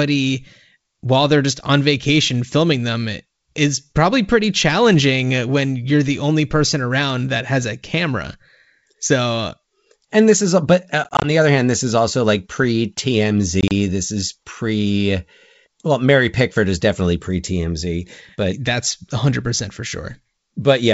somebody while they're just on vacation filming them is probably pretty challenging when you're the only person around that has a camera. So and this is but uh, on the other hand this is also like pre TMZ. This is pre well Mary Pickford is definitely pre TMZ, but that's 100% for sure. But yeah,